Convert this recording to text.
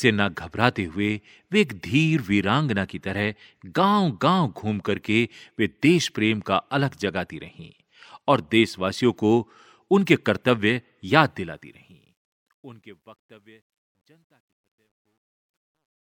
से ना घबराते हुए वे एक धीर वीरांगना की तरह गांव गांव घूम करके वे देश प्रेम का अलग जगाती रहीं और देशवासियों को उनके कर्तव्य याद दिलाती रहीं उनके वक्तव्य जनता के हृदय को झकझोर